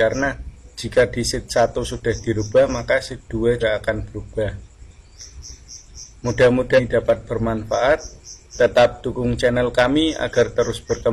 karena jika di sheet 1 sudah dirubah maka sheet 2 juga akan berubah. Mudah-mudahan ini dapat bermanfaat Tetap dukung channel kami agar terus